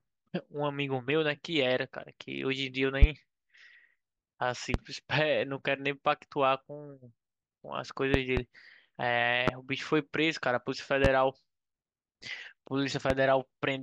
um amigo meu, né? Que era, cara, que hoje em dia eu nem, assim, espé- não quero nem pactuar com, com as coisas dele. É, o bicho foi preso, cara, a Polícia Federal, Polícia Federal prendeu